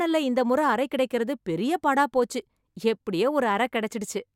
இந்த முறை அறை கிடைக்கிறது பெரிய பாடா போச்சு. எப்படியோ ஒரு அறை கிடைச்சுச்சு.